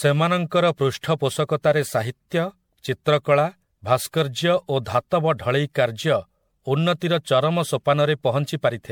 ସେମାନଙ୍କର ପୃଷ୍ଠପୋଷକତାରେ ସାହିତ୍ୟ, ଚିତ୍ରକଳା, ଭାସ୍କର୍ଯ୍ୟ ଓ ଧାତବ ଢଳେଇ କାର୍ଯ୍ୟ ଉନ୍ନତିର ଚରମ ସୋପାନରେ ପହଞ୍ଚିପାରିଥିଲା